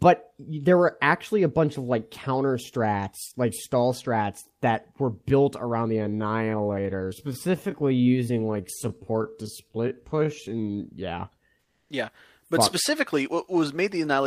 But there were actually a bunch of like counter strats, like stall strats that were built around the annihilator, specifically using like support to split push and yeah. Yeah. But specifically what was made the annihilator